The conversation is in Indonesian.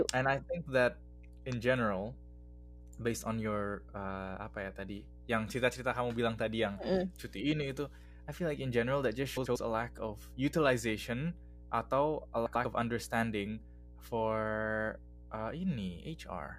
and I think that in general based on your uh, apa ya tadi yang cerita-cerita kamu bilang tadi yang mm. cuti ini itu I feel like in general that just shows a lack of utilization atau a lack of understanding for uh, ini HR